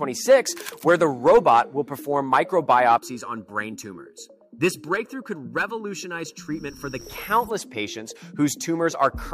2026, where the robot will perform microbiopsies on brain tumors. This breakthrough could revolutionize treatment for the countless patients whose tumors are